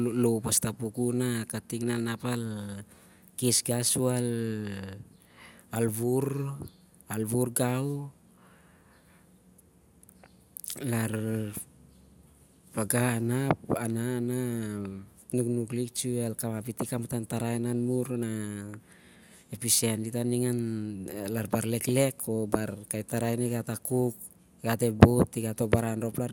lou pas tah pukun nah ting nah nap al khes gau sur al wuvur gau. Lar nah ona. anah a nuknuk lik sur al kamap itik ep kamatan tarai nah anmur, ep isen dit aning leklek o- ba tarai na igat a kuk, ep bot, igat toh baran rhop